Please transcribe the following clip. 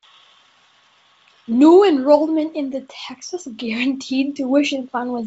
New enrollment in the Texas Guaranteed Tuition Plan was